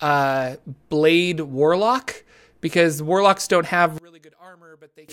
uh, blade warlock, because warlocks don't have really good armor, but they